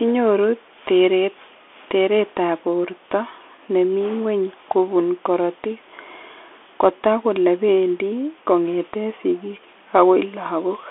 Kinyoru teret ab borto nemi ng'weny kobun korotik, kotak kole pendi kong'eten sigik agoi lagok